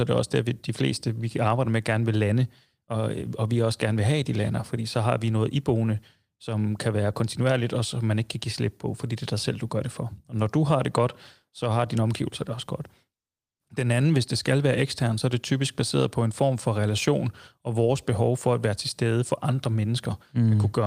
og det er også der, vi, de fleste, vi arbejder med, gerne vil lande, og, og vi også gerne vil have, de lander, fordi så har vi noget iboende, som kan være kontinuerligt, og som man ikke kan give slip på, fordi det er dig selv, du gør det for. Og når du har det godt, så har din omgivelser det også godt. Den anden, hvis det skal være ekstern, så er det typisk baseret på en form for relation og vores behov for at være til stede for andre mennesker, mm. at kunne gøre